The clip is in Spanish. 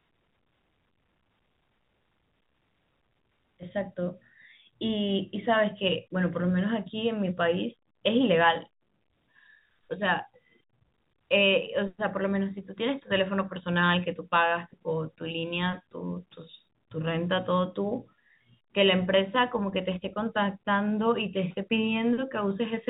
Exacto. Y, y sabes que, bueno, por lo menos aquí en mi país es ilegal. O sea, eh, o sea, por lo menos si tú tienes tu teléfono personal que tú pagas, tipo tu línea, tu, tus- tu renta, todo tú, que la empresa como que te esté contactando y te esté pidiendo que uses ese